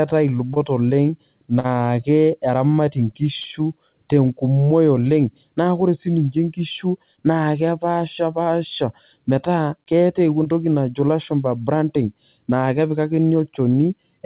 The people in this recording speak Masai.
keetai ilubot oleng' naa eramati nkishu te nkumoi oleng' naa ore sininje nkishu naake epaashipaasha metaa keeta entoki najo ilashumba branding naake epikakini olchoni